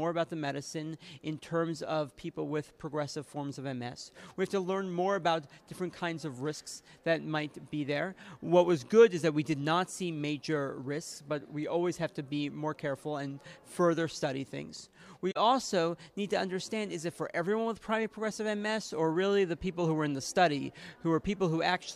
about the medicine in terms of people with progressive forms of MS. We have to learn more about different kinds of risks that might might be there. What was good is that we did not see major risks, but we always have to be more careful and further study things. We also need to understand is it for everyone with primary progressive MS or really the people who were in the study who were people who actually